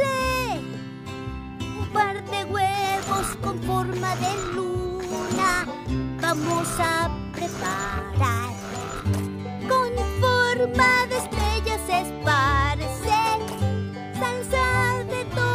Un par de huevos con forma de luna vamos a preparar. Con forma de estrellas esparce salsa de